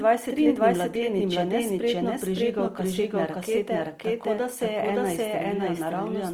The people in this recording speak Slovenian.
Triindvajsetletni mladenič je nespretno prižigal kasetne rakete, tako da se je ena izstrelila